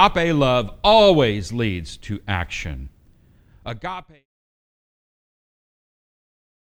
Agape love always leads to action. Agape leads to agapao,